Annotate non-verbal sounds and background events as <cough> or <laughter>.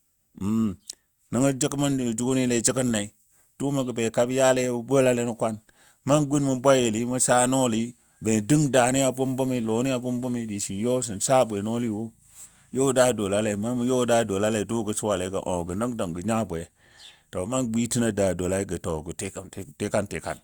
<hesitation> nəngɔ jəg mʊn jʊni jəgənle, dʊʊmo ga beka bə yale yabɔ bolale nən kwan nan gun mʊ bwayili mʊ saa nɔɔli, be dəng daani a bʊm bʊmi lɔni a bʊm bʊmi dii sən yɔ sən saa bwenɔligo wo yɔ daa doulale na mʊ yɔ daa doulale dʊʊgɔ suwalegɔ ɔ dəng dəng gə nya bwe. To nan gwitəga daa doula gə to gə <hesitation> tikan tikan